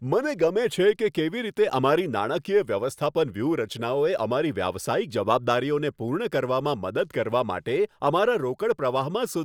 મને ગમે છે કે કેવી રીતે અમારી નાણાકીય વ્યવસ્થાપન વ્યૂહરચનાઓએ અમારી વ્યવસાયિક જવાબદારીઓને પૂર્ણ કરવામાં મદદ કરવા માટે અમારા રોકડ પ્રવાહમાં